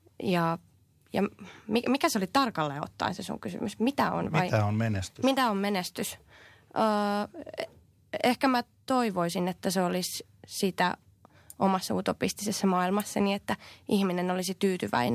ja ja mikä se oli tarkalleen ottaen se sun kysymys? Mitä on vai? Mitä on menestys? Mitä on menestys? Öö, e-, ehkä mä toivoisin, että se olisi sitä omassa utopistisessa maailmassani, niin että ihminen olisi tyytyväinen